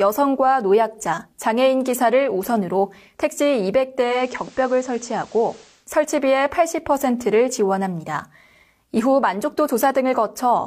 여성과 노약자, 장애인 기사를 우선으로 택시 200대의 격벽을 설치하고 설치비의 80%를 지원합니다. 이후 만족도 조사 등을 거쳐